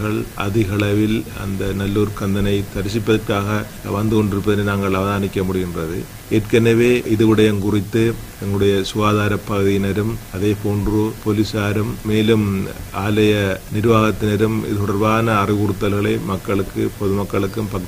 அதிகளவில் அந்த நல்லூர் கந்தனை தரிசிப்பதற்காக வந்து கொண்டிருப்பதை நாங்கள் அவதானிக்க முடிகின்றது ஏற்கனவே இது விடயம் குறித்து எங்களுடைய சுகாதார பகுதியினரும் அதே போன்று போலீசாரும் மேலும் ஆலய நிர்வாகத்தினரும் இது தொடர்பான அறிவுறுத்தல்களை மக்களுக்கு பொதுமக்களுக்கும்